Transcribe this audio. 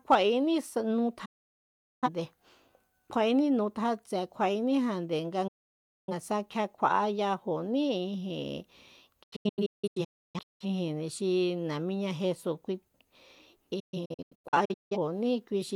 kjua'ení nu jande kjua'ení nu tjatse kjua'eni nga sa kjia kjuayajoní ijin kjindichijande kjini xi namíña jesú ijin kjua'ayajoní kui xi